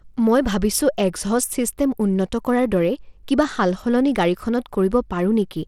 মই ভাবিছোঁ exhaust system উন্নত কৰাৰ দৰে কিবা সালসলনি গাড়ীখনত কৰিব পাৰোঁ নেকি